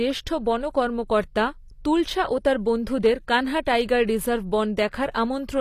জ্যেষ্ঠ বন কর্মকর্তা তুলসা ও তার বন্ধুদের কানহা টাইগার রিজার্ভ বন দেখার আমন্ত্রণ